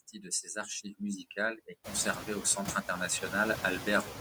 partie de ses archives musicales est conservée au Centre International Albert